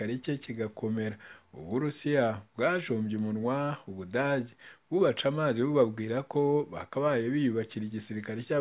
cye kigakomera ubu gajo de bwajombye o Ubudage bubaca amazi bubabwira ko bakabaye biyubakira igisirikare cyabo